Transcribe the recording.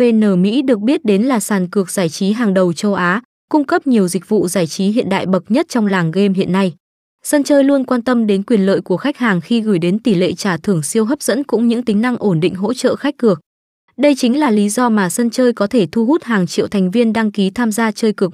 Mỹ được biết đến là sàn cược giải trí hàng đầu châu Á, cung cấp nhiều dịch vụ giải trí hiện đại bậc nhất trong làng game hiện nay. Sân chơi luôn quan tâm đến quyền lợi của khách hàng khi gửi đến tỷ lệ trả thưởng siêu hấp dẫn cũng những tính năng ổn định hỗ trợ khách cược. Đây chính là lý do mà sân chơi có thể thu hút hàng triệu thành viên đăng ký tham gia chơi cược